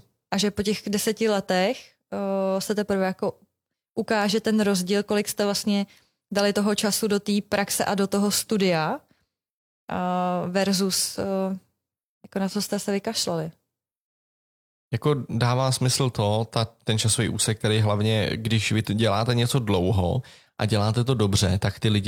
A že po těch deseti letech uh, se teprve jako ukáže ten rozdíl, kolik jste vlastně dali toho času do té praxe a do toho studia uh, versus uh, jako na co jste se vykašlali. Jako dává smysl to, ta, ten časový úsek, který hlavně, když vy děláte něco dlouho a děláte to dobře, tak ty lidi